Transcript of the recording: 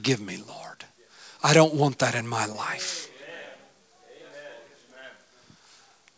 forgive me, Lord. I don't want that in my life.